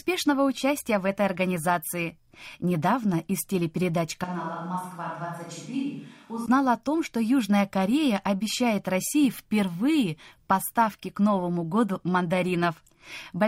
успешного участия в этой организации. Недавно из телепередач канала «Москва-24» узнала о том, что Южная Корея обещает России впервые поставки к Новому году мандаринов.